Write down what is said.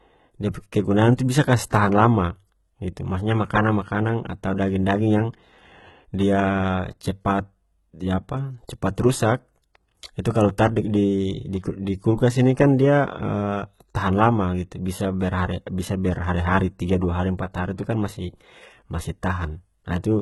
dia pe kegunaan itu bisa kas tahan lama itu maksudnya makanang makanang atau daging daging yang dia cepat dia apa cepat rusak itu kalu taru di di di-di kulkas ini kan dia tahan lama gitu bisa berhare-bisa berhari hari tiga dua hari empat hari itu kan masih-masih tahan ah itu